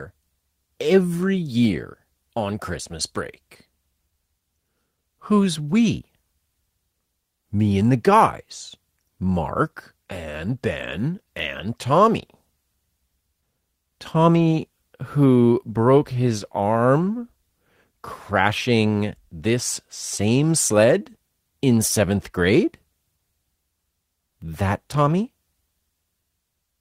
every year on Christmas break. Who's we? Me and the guys Mark and Ben and Tommy. Tommy, who broke his arm crashing this same sled in seventh grade? That Tommy?